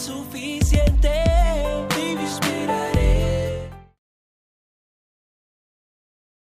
suficiente. Y me por ti. Si empiezas